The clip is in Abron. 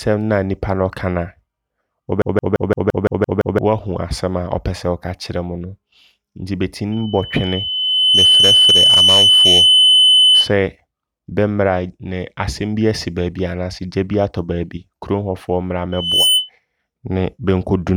nsɛm na nnipa no ɔɔka na wobɛte wahu asɛm a ɔpɛsɛ ɔka kyerɛ mo no. Nti bɛtim bɔ twene de frɛfrɛ amanfoɔ sɛ bɛmmra ne asɛm bi asi baabi anaasɛ gya bi atɔ baabi. Kurom hɔfoɔ mmra mmɛboa ne bɛ nkɔdum